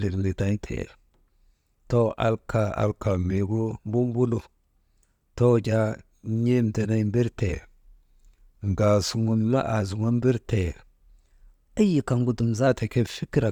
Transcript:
nidaytee, too alka, alka miigu mbunbulu, too jaa, n̰emdeney nirtee, ŋaasiŋen ma aazuŋo mbirtee, ayi kaŋgu dum zaata ke fikirak